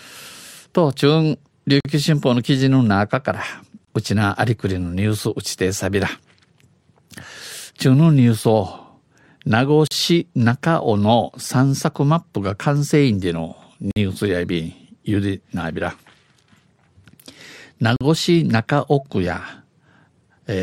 と中琉球新報の記事の中からうちなありくりのニュースうちてさびら中のニュースを名護市中尾の散策マップが完成員でのニュースやいびんゆりなびら名護市中尾区や、